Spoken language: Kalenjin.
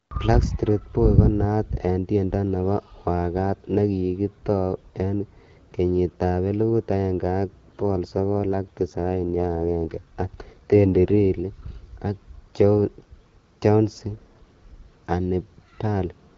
Backstreet Boy konaat en tiendenyon nebo waakat, nekikitou en kenyitab 1991 ak Teddy Riley ak Chauncey Hannibal